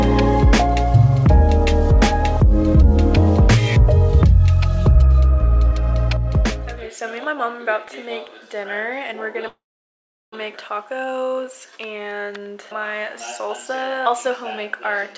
mom about to make dinner and we're gonna make tacos and my salsa. Also he'll make our